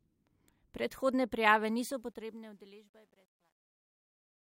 Predhodne prijave niso potrebne, udeležba je brezplačna!